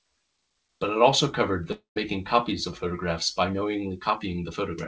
But it also covered making copies of photographs by knowingly copying the photograph.